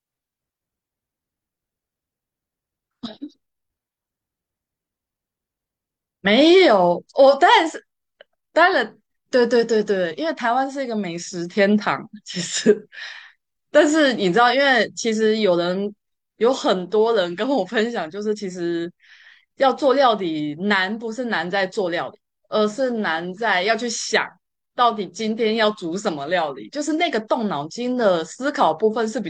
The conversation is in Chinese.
没有，我当然是，当然，对对对对，因为台湾是一个美食天堂，其实，但是你知道，因为其实有人有很多人跟我分享，就是其实要做料理难，不是难在做料理，而是难在要去想到底今天要煮什么料理，就是那个动脑筋的思考部分是比